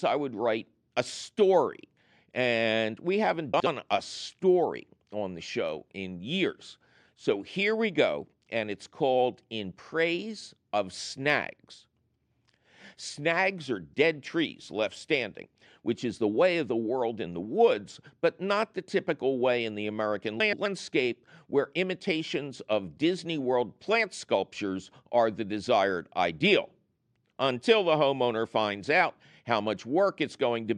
I would write a story. And we haven't done a story on the show in years. So here we go, and it's called In Praise of Snags snags or dead trees left standing, which is the way of the world in the woods, but not the typical way in the American landscape where imitations of Disney World plant sculptures are the desired ideal. Until the homeowner finds out how much work it's going to